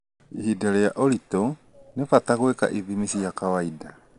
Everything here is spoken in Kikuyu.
Ihinda rĩa ũritũ, nĩ bata gwĩka ithimi cia kawainda